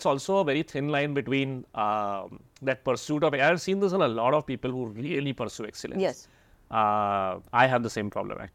also a very thin line between um, that pursuit of. I've seen this in a lot of people who really pursue excellence. Yes. Uh, I have the same problem